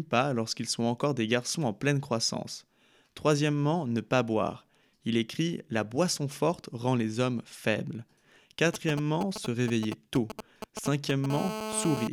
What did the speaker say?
pas lorsqu'ils sont encore des garçons en pleine croissance. Troisièmement, ne pas boire. Il écrit La boisson forte rend les hommes faibles. Quatrièmement, se réveiller tôt. Cinquièmement, sourire.